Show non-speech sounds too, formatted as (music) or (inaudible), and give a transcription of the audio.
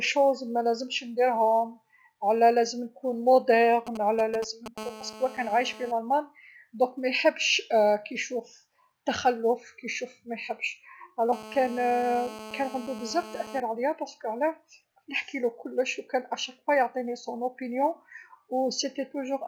صوالح ملازمش نديرهم، على لازم نكون متقدمه، على لازم نكون على خاطرش هو كان عايش في للمان اذا ميحبش كيشوف تخلف كيشوف ميحبش، إذا كان (hesitation) كان عندو بزاف تأثير عليا على خاطرش نحكيلو كلش و كان كل مرا يعطيني رايه و كان دايما